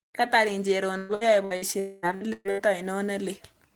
Catherine cherono koyae boiisietap pilimit ainon nelel